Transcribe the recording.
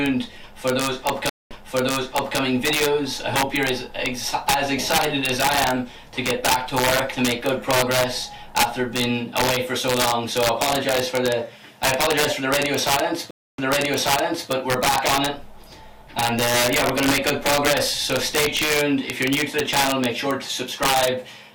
tuned for those upcoming videos. I hope you're as, ex as excited as I am to get back to work, to make good progress after being away for so long. So I apologize for the, I apologize for the radio silence, but we're back on it. And uh, yeah, we're going to make good progress, so stay tuned. If you're new to the channel, make sure to subscribe.